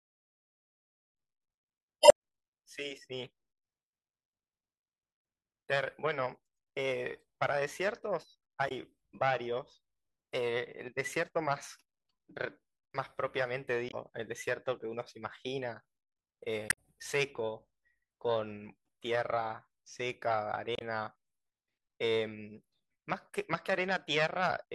sí, sí. Ter- bueno, eh, para desiertos hay varios. Eh, el desierto más, re- más propiamente dicho, el desierto que uno se imagina eh, seco, con tierra seca, arena. em, más que, más que arena, tierra